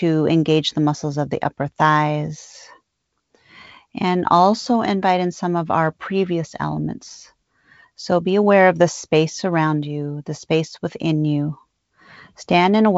to engage the muscles of the upper thighs. And also invite in some of our previous elements. So be aware of the space around you, the space within you. Stand in a